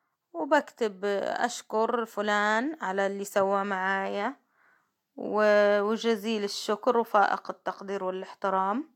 وبكتب اه أشكر فلان على اللي سواه معايا، و- وجزيل الشكر وفائق التقدير والإحترام،